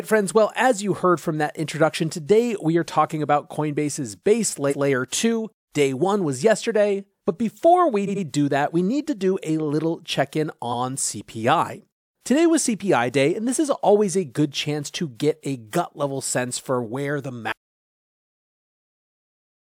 friends. Well, as you heard from that introduction, today we are talking about Coinbase's base layer 2. Day 1 was yesterday. But before we do that, we need to do a little check in on CPI. Today was CPI day, and this is always a good chance to get a gut level sense for where the macro course,